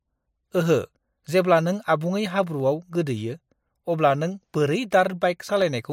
ओहो। जेब्ला नों आबुङै हाब्रुआव गोदोयो, अब्ला नों बोरै डार्ट बाइक सालायनायखौ